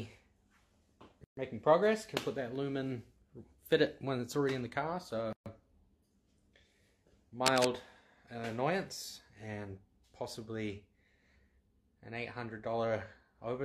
making progress. Can put that lumen fit it when it's already in the car, so mild uh, annoyance and possibly an $800